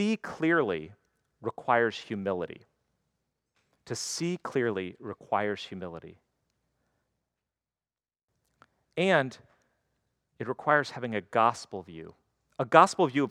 clearly requires humility. To see clearly requires humility. And it requires having a gospel view a gospel view of